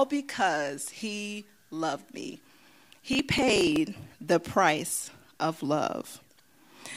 because He loved me. He paid the price of love.